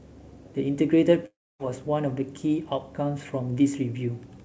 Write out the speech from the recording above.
the Integrated was one of the key outcome from this review